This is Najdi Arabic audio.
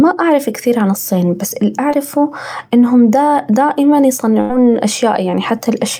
ما أعرف كثير عن الصين، بس اللي أعرفه إنهم داء دائمًا يصنعون أشياء، يعني حتى الأشياء